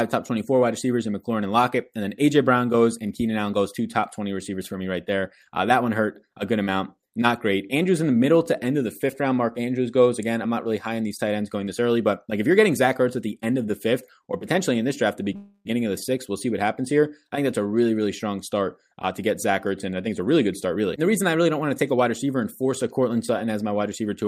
top 24 wide receivers in McLaurin and Lockett. And then AJ Brown goes and Keenan Allen goes two top 20 receivers for me right there. Uh, that one hurt a good amount not great. Andrews in the middle to end of the fifth round. Mark Andrews goes again. I'm not really high on these tight ends going this early, but like if you're getting Zach Ertz at the end of the fifth, or potentially in this draft the beginning of the sixth, we'll see what happens here. I think that's a really really strong start uh, to get Zach Ertz, and I think it's a really good start. Really, and the reason I really don't want to take a wide receiver and force a Courtland Sutton as my wide receiver tour,